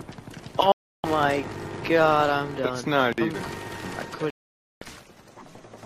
Oh my god, I'm done. It's not I'm even. I'm quitting